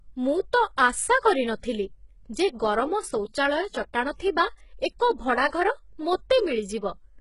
ମୁଁ ତ ଆଶା କରିନଥିଲି ଯେ ଗରମ ଶୌଚାଳୟ ଚଟାଣ ଥିବା ଏକ ଭଡ଼ାଘର ମୋତେ ମିଳିଯିବ,